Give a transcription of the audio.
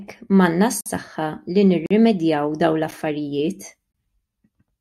m'għandna s-saħħa li nirrimedjaw dawn l-affarijiet.